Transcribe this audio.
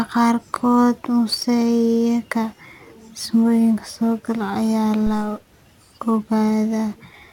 qaarkood, mosaika trisomy sagal ayaa la ogaadaa